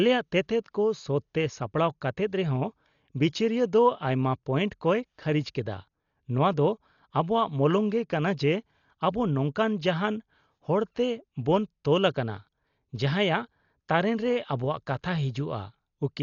ᱟᱞᱮᱭᱟᱜ ᱛᱮᱛᱮᱫ ᱠᱚ ᱥᱚᱛ ᱛᱮ ᱥᱟᱯᱲᱟᱣ ᱠᱟᱛᱮᱫ ᱨᱮᱦᱚᱸ, ᱵᱤᱪᱟᱹᱨᱤᱭᱟᱹ ᱫᱚ ᱟᱭᱢᱟ ᱯᱚᱭᱮᱱᱴ ᱠᱚᱭ ᱠᱷᱟᱨᱤᱡ ᱠᱮᱫᱟ ᱾ ᱱᱚᱣᱟ ᱫᱚ ᱟᱵᱚᱭᱟᱜ ᱱᱚᱞᱚᱝ ᱜᱮ ᱠᱟᱱᱟ ᱡᱮ ᱟᱵᱚ ᱱᱚᱝᱠᱟᱱ ᱡᱟᱦᱟᱱ ᱦᱚᱲᱴᱮ ᱵᱚᱱ ᱛᱚᱞ ᱟᱠᱟᱱᱟ ᱡᱟᱦᱟᱸᱭᱟᱜ ᱛᱟᱨᱮᱱ ᱨᱮ ᱟᱵᱚᱣᱟᱜ ᱠᱟᱛᱷᱟ ᱦᱤᱡᱩᱜᱼᱟ ᱾ (ᱩᱠᱤᱞ)